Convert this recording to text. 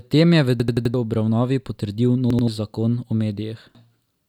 tem je v drugi obravnavi potrdil novi zakon o medijih.